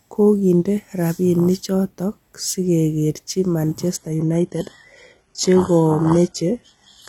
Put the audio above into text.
Kogiinde rabinichoto sigegerchi Manchester United chekomeche